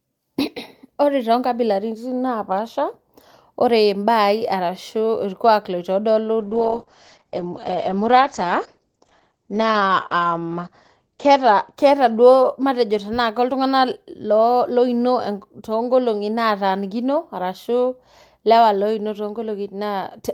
[Mh] ore tonkabilaritin naapasha ore mbaai arashu olkwaak loitodolu duo eh emurata naa uhm keeta, keeta duo matejo tenaake iltung'anak [loo] loino tonkolong'i naatanikino arashu lewa loino tonkolong'i naa